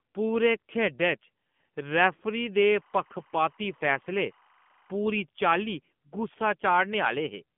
पूरे खेढै च रेफरी दे पक्खपाती फैसले पूरी चाल्ली गुस्सा चाढ़ने आह्‌ले हे।